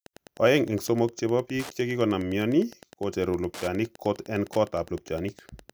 oeng en somok chepo pik chekinam mioni kocheru lupchanik kot en kotap lupchanik.